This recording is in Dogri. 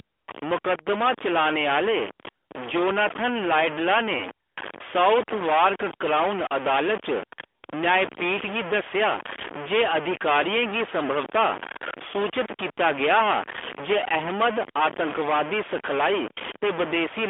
मकद्दमा चलाने आह्‌‌‌ले जोनाथन लाइडला ने साउथवार्क क्राउन अदालत च न्यायपीठ गी दस्सेआ जे अधिकारियें गी संभवतः सूचत कीता गेआ हा जे अहमद आतंकवादी सखलाई ते बदेसी